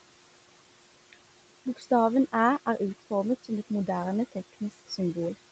Bokstaven Æ er utformet som et moderne, teknisk symbol.